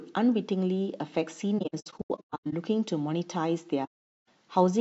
unwittingly affect seniors who are looking to monetise their housing